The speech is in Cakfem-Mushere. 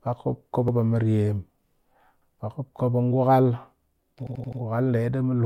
pak mop kop a mirem pak mop kop a ngukal ngukal nde di mu